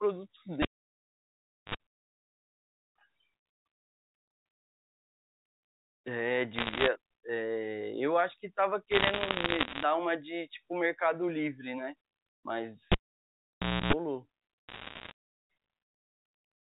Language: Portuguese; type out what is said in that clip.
produtos É, devia. é, eu acho que tava querendo me- dar uma de tipo Mercado Livre, né? Mas rolou.